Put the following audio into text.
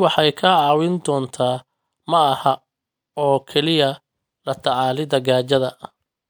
waxay kaa caawin doontaa ma aha oo kaliya la tacaalida gaajada.